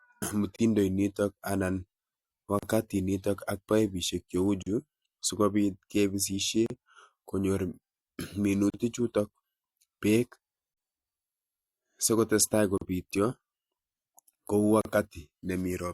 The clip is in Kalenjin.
mutindo initok anan wakati initok ak paipisiek cheu chu sigobit kebisisie konyor minutichutok beek sokotestai kobitio kou wakati nemi